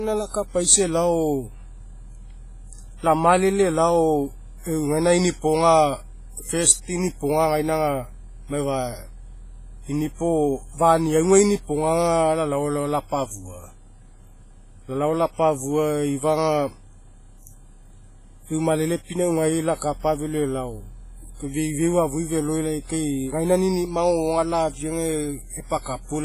gaina lakapaisa elao lamlele elao eu gaina inipagu first inipoga gaina agai maifa inipo fa'aniauyga inipoga aga lalao lalao lapafua lalao lapafua eifa aga eu malele pinaugai lakapa feloi elao kai feufeu afui feloi lai kai gaina nini magogoga lafia aga epakapulaniau.